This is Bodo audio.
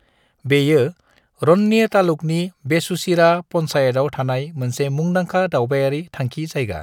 बेयो रन्नी तालुकनि वेचूचिरा पन्चायतआव थानाय मोनसे मुंदांखा दावबायारि थांखि जायगा।